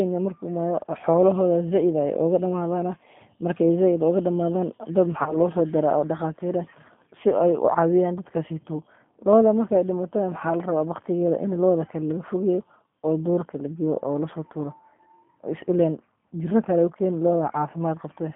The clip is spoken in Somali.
garaneynin marku imada xoolaxoda zaid ayay ugadamadana, markay zaid ugadamadan dad maxa losodira daqatir ah, si ay ucawiyan dadka seytow, looda markay dimato maxa larawa baqtigeda ini looda kale lagafogeyo, oo durka lageyo, oo lasoturo, coz illen jira kale ayay ukeni looda cafimad qabtee.